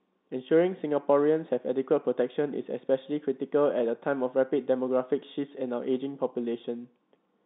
ensuring Singaporeans have adequate protection is especially critical at a time of rapid demographic shifts and our ageing population